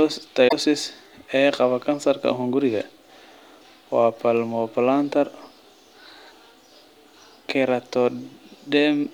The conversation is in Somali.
Tylosis ee qaba kansarka hunguriga waa palmoplantar keratoderma